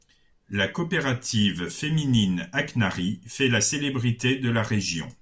La coopérative féminine Aknari fait la célébrité de la région.